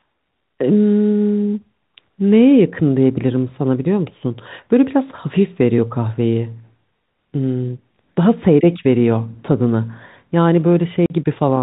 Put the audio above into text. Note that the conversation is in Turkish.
Em, neye yakın diyebilirim sana biliyor musun? Böyle biraz hafif veriyor kahveyi. Hmm, daha seyrek veriyor tadını. Yani böyle şey gibi falan.